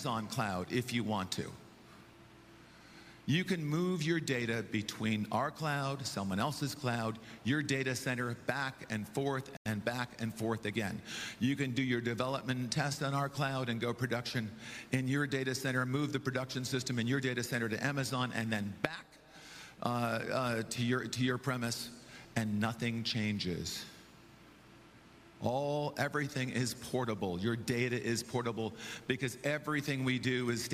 cloud if you want to. You can move your data between our cloud, someone else's cloud, your data center back and forth and back and forth again. You can do your development and test on our cloud and go production in your data center, move the production system in your data center to Amazon and then back uh, uh, to, your, to your premise, and nothing changes. All everything is portable. Your data is portable because everything we do is